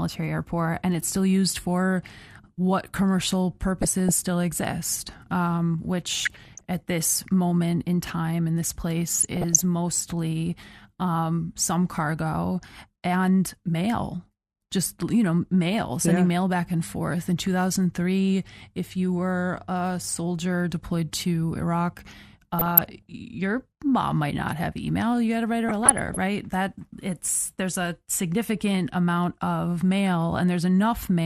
military airport, and it's still used for what commercial purposes still exist, um, which at this moment in time in this place is mostly um, some cargo and mail just you know mail sending yeah. mail back and forth in 2003 if you were a soldier deployed to iraq uh, your mom might not have email you had to write her a letter right that it's there's a significant amount of mail and there's enough